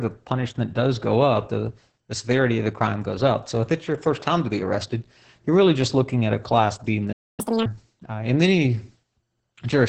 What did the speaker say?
the punishment does go up. The, the severity of the crime goes up. So if it's your first time to be arrested, you're really just looking at a Class B misdemeanor. Uh, in many